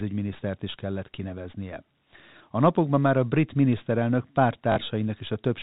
pénzügyminisztert is kellett kineveznie. A napokban már a brit miniszterelnök pártársainak is a